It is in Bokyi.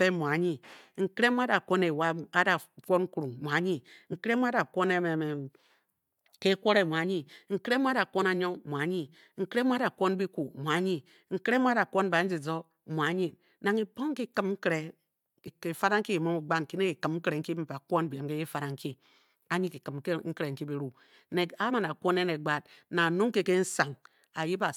mu anyi, nkere mi a-a da kwon ewa, a-da kwon nk-urung mu anyi nkere mu a-da kwon kekwre inu anyi nkere mu a-da kwon anyong mu anyi, nkere mu a da kwon bikwu mu anyi nkere my a-ada kwon banzizo nank ebony kikim nkere, ki fed anki kinnu mu gbad nki nè kikini nkere nki ba kwon biem ke ki fad anki, anyi kikim nkere nki kibiru. a man akon ene bad ne anyung ke geh sang, ayip a